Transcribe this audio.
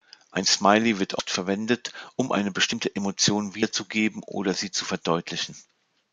Ein Smiley wird oft verwendet, um eine bestimmte Emotion wiederzugeben oder sie zu verdeutlichen.